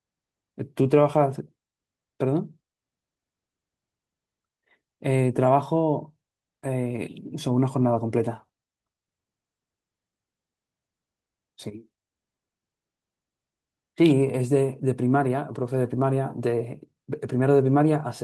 Eh, Tú trabajas, perdón, Eh, trabajo eh, sobre una jornada completa. Sí. Sí, es de, de primaria, profe de primaria, de, de primero de primaria a